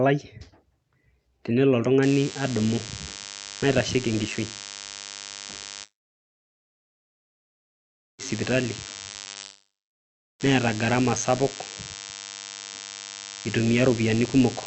palai tenelo oltung'ani adumu naitasheki enkishui sipitali neeta gharama sapuk itumia iropiyiani kumok